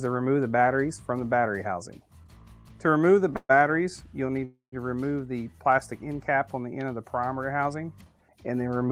to remove the batteries from the battery housing. To remove the batteries, you'll need to remove the plastic end cap on the end of the pyrometer housing and then remove